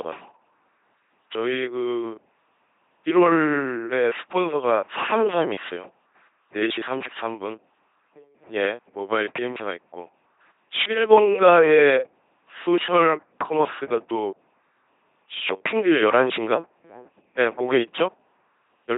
봐요. 저희 그 1월에 스폰서가 433이 있어요. 4시 33분. 예, 모바일 게임사가 있고 11번가에 소셜 커머스가 또 쇼킹딜 11시인가? 11시. 예, 그게 있죠.